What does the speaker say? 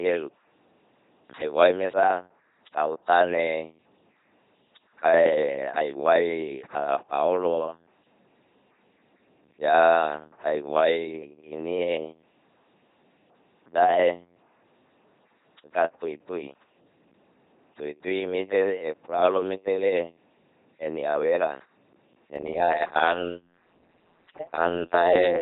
helu ae huae mesa ka'u tane kae ae huai a pa olo ya ae huae inie da'e ka tui tui, tui tui mite epuralo mite le eni awera eni a e'an e'an tae